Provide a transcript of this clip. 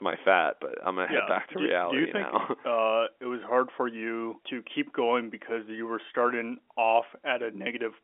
my fat, but I'm gonna yeah. head back to reality. Do you think now. uh, it was hard for you to keep going because you were starting off at a negative